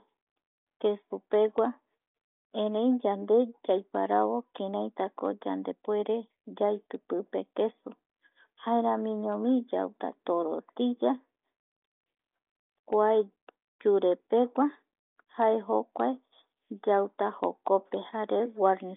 kesupegua erei yande yaiparavo kiraitako kiraitako yandepuere yaiti pipe kesu jaeramiñovi yauta torotiya kua churepegua jae jokuae yauta jokope jare guarnición